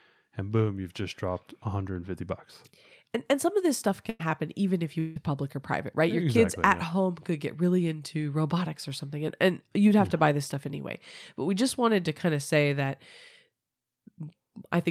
And boom, you've just dropped 150 bucks. And, and some of this stuff can happen even if you public or private, right? Your exactly, kids at yeah. home could get really into robotics or something, and, and you'd have yeah. to buy this stuff anyway. But we just wanted to kind of say that I think